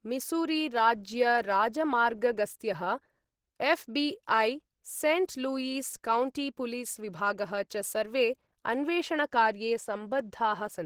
मिसूरीराज्यराजमार्गगस्त्यः, FBI, Saint Louis काउण्टीपुलिसविभागः च सर्वे अन्वेषणकार्ये सम्बद्धाः सन्ति